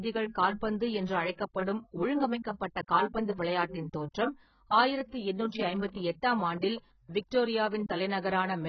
விதிகள் கால்பந்து என்று அழைக்கப்படும் ஒழுங்கமைக்கப்பட்ட கால்பந்து விளையாட்டின் தோற்றம் ஆயிரத்தி எண்ணூற்றி ஐம்பத்தி எட்டாம் ஆண்டில் விக்டோரியாவின் தலைநகரான